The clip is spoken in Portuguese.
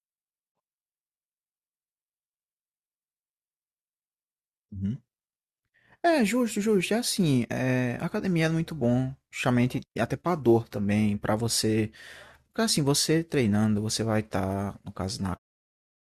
Uhum. É, justo, justo. É assim, é, a academia é muito bom, justamente até pra dor também, pra você. Porque assim, você treinando, você vai estar, no caso, na academia ali.